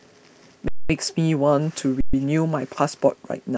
makes me want to renew my passport right